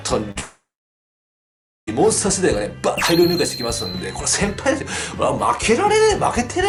ッとルー、モンスター世代がね、バッ大量入荷してきますんで、これ先輩ですよ。負けられねえ、負けて